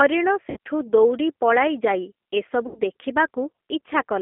ହରିଣ ସେଠୁ ଦୌଡ଼ି ପଳାଇ ଯାଇ, ଏସବୁ ଦେଖିବାକୁ ଇଚ୍ଛାକଲା